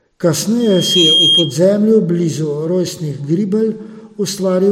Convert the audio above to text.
Kasneje si je v Podzemlju, blizu rojstnih Gribelj, ustvaril